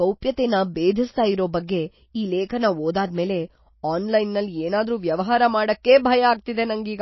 ಗೌಪ್ಯತೆನ ಬೇಧಿಸ್ತಾ ಇರೋ ಬಗ್ಗೆ ಈ ಲೇಖನ ಓದಾದ್ಮೇಲೆ ಆನ್ಲೈನಲ್ಲ್‌ ಏನಾದ್ರೂ ವ್ಯವಹಾರ ಮಾಡಕ್ಕೇ ಭಯ ಆಗ್ತಿದೆ ನಂಗೀಗ.